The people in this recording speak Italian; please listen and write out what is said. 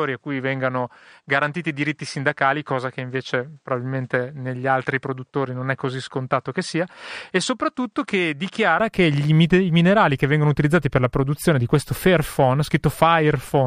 a cui vengano garantiti i diritti sindacali, cosa che invece probabilmente negli altri produttori non è così scontato che sia, e soprattutto che dichiara che gli, i minerali che vengono utilizzati per la produzione di questo Fairphone, scritto Firephone,